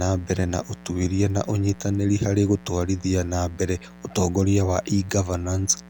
na mbere na ũtuĩria na ũnyitanĩri harĩ gũtwarithia na mbere ũtongoria wa e-Governance